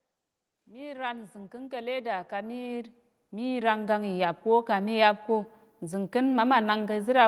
miran nzìngking ka̱ leather kami mirangang iyapko kami yapko nzìngking máma nang ka̱zir